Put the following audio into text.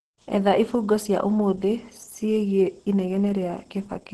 etha ifungo cĩa ũmũthĩ ciĩgie inegene riigie kibaki